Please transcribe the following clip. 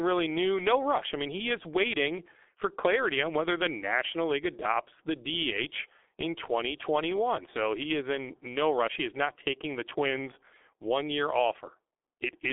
really new, no rush. I mean, he is waiting for clarity on whether the National League adopts the DH in 2021. So he is in no rush. He is not taking the Twins' one year offer. It